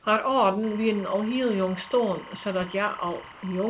Har âlden wiene al hiel jong stoarn sadat hja al jong